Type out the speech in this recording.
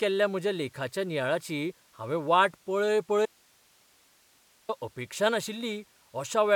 केल्ल्या म्हज्या लेखाच्या नियाळाची हांवें वाट पळय पळय अपेक्षा नाशिल्ली अशा